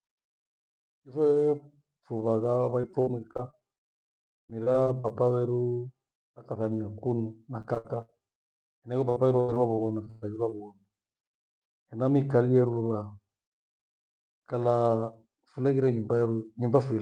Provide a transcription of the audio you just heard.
Ifee fuvagha vya ipho mwika, mera papa weru akathamia kunu na kaka. Naio papa alegwira vughono na akithaliwa vughonu. Hena mikali rura, kala fuleghire nyumba yerue nyumba